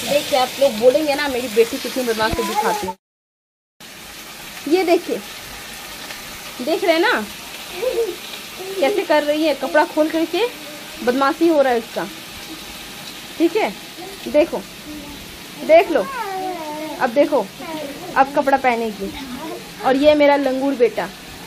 देखिए आप लोग बोलेंगे ना मेरी बेटी कितनी बदमाश से दिखाती है ये देखिए देख रहे हैं ना कैसे कर रही है कपड़ा खोल करके बदमाशी हो रहा है उसका ठीक है देखो देख लो अब देखो अब कपड़ा पहनेगी और ये मेरा लंगूर बेटा